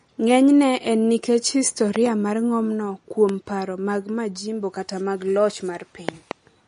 ng’enyne en nikech historia mar ng’omno kuom paro mag majimbo kata mag loch mar piny.